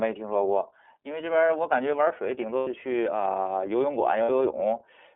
没听说过。因为这边儿我感觉玩水顶多就去啊、游泳馆游游泳，